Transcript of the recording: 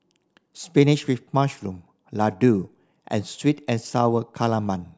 spinach with mushroom laddu and sweet and Sour Calamari